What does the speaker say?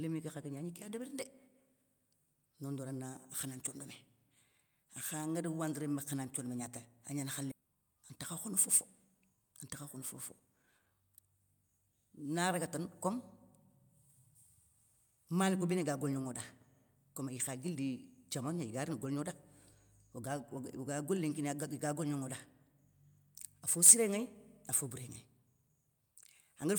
nlémé ké khagagni agni kéya débérini dé, nondono ana khana nthio ndomé, akha angada wande rémé khana nthiondomé gnata, agnay kha lémé Antakha khone fofo, antakha khone fofo. Naraga tane kom malinko béni ga golignaŋo da kom ikha guili, diamanou gna igarini goligno da, oga golé nkinéy igua golignaŋo da. Afo siré nŋey. afo bouré nŋéy. Angari